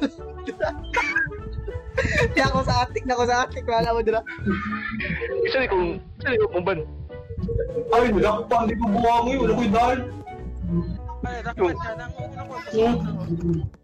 Dagan! Kaya ako sa atik nako sa atik, wala mo dira. Isa ni kong, isa ni kong pumban. Ay, wala ko pa, hindi ko buha mo yun, wala ko yung dahil. Ay, rakman ka, nang unang ko,